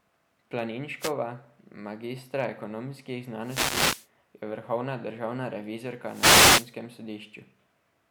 Planinškova, magistra ekonomskih znanosti, je vrhovna državna revizorka na Računskem sodišču.